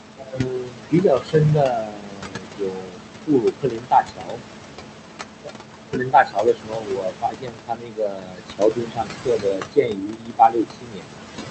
嗯、比较深的有布鲁克林大桥。布鲁克林大桥的时候，我发现它那个桥墩上刻着“建于一八六七年”，